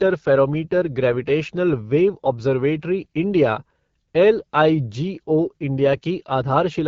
interferometer gravitational wave observatory India LIGO India की आधारशिला